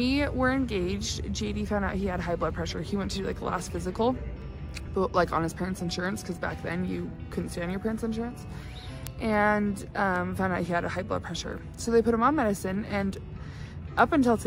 we were engaged, JD found out he had high blood pressure. He went to like last physical, but like on his parents' insurance, because back then you couldn't stay on your parents' insurance and um, found out he had a high blood pressure. So they put him on medicine and up until